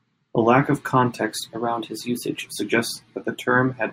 The lack of context around his usage suggests that the term had